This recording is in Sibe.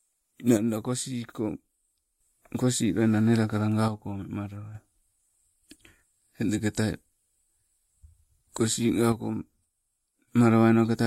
ninang kosii ko, kosii loida nelakala gauko wemalawai. Teng teketai, kosii gauko wemalawainoketa